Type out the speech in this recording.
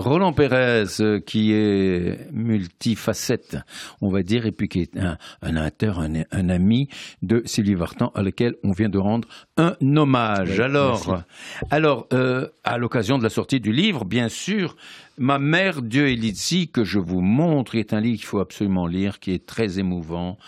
Roland Pérez, euh, qui est multifacette, on va dire, et puis qui est un, amateur, un, ami de Sylvie Vartan, à laquelle on vient de rendre un hommage. alors, alors euh, à l'occasion de la sortie du livre, bien sûr, Ma mère, Dieu et Lizzie, que je vous montre, est un livre qu'il faut absolument lire, qui est très émouvant.